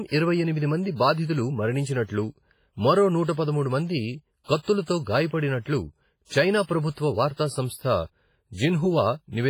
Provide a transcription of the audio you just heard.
ఇరవై ఎనిమిది మంది బాధితులు మరణింనట్లు, మరో నూట పదమూడు మంది కత్తులతో గాయపడినట్లు చైనా ప్రభుత్వ వార్తా సంస్థ జిన్హువా